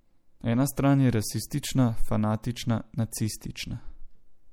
Ena stran je rasistična, fanatična, nacistična.